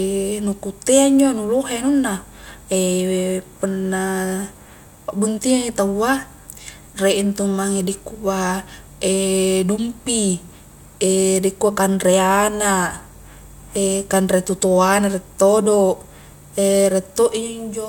nu kutte njo nu lohe anunna punna pabuntingangi taua rie intu mange dikua dumpi dikua kanre ana, kanre tu toana rie todo, rie to injo njo